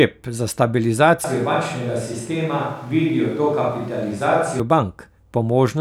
za stabilizacijo bančnega sistema vidijo dokapitalizacijo bank, po možnosti